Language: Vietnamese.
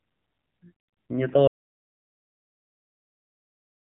như tôi trường